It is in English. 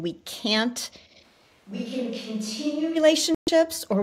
we can't, we can continue relationships or